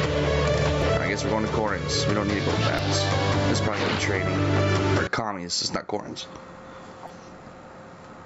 I guess we're going to Korin's. We don't need to go to Bats. This is probably going to trading. Or commies. It's not Korin's.